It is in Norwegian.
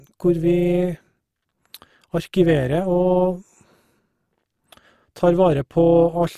hvor vi arkiverer og tar vare på alt